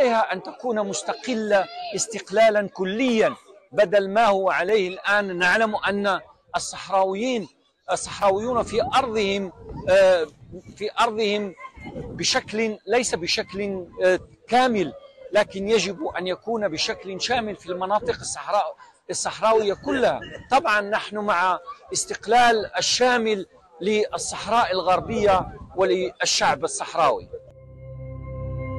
عليها أن تكون مستقلة استقلالا كليا بدل ما هو عليه الآن نعلم أن الصحراويين الصحراويون في أرضهم آه، في أرضهم بشكل ليس بشكل آه، كامل لكن يجب أن يكون بشكل شامل في المناطق الصحراء الصحراوية كلها طبعا نحن مع استقلال الشامل للصحراء الغربية وللشعب الصحراوي